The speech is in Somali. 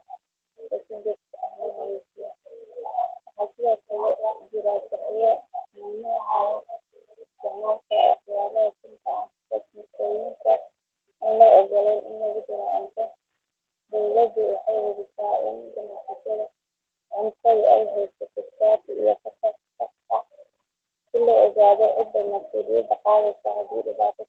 nadiifiyo. Waxaa sidoo kale jira sharciyo mamnuucaya isticmaalka waxyaabaha sunta ah sida kiimikooyinka aan loo oggolayn in lagu daro cunto. Dowladdu waxay hubisaa in ganacsatada cuntada ay haystaan shati iyo fasax sax ah si loo ogaado cidda mas’uuliyadda qaadaysa haddii dhibaato